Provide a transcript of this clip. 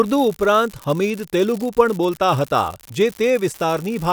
ઉર્દુ ઉપરાંત હમીદ તેલુગુ પણ બોલતા હતા, જે તે વિસ્તારની